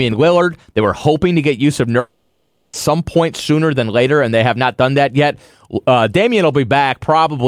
Lillard. They were hoping to get Jusuf Nurkic some point sooner than later, and they have not done that yet. Uh, Damian will be back probably